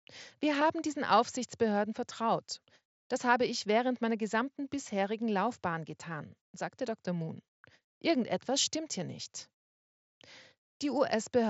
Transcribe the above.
Wir haben diesen Aufsichtsbehörden vertraut. Das habe ich während meiner gesamten bisherigen Laufbahn getan, sagte Dr. Moon. Irgendetwas stimmt hier nicht. Die US-Behörden